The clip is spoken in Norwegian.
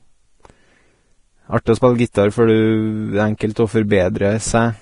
Artig å spille gitar for du enkelt å forbedre seg.